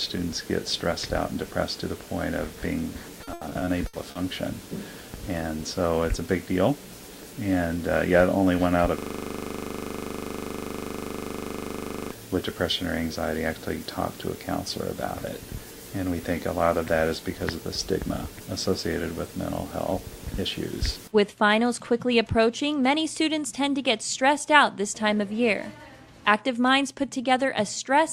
students get stressed out and depressed to the point of being uh, unable to function. And so it's a big deal. And uh, yet, only one out of with depression or anxiety actually talk to a counselor about it. And we think a lot of that is because of the stigma associated with mental health issues. With finals quickly approaching, many students tend to get stressed out this time of year. Active Minds put together a stress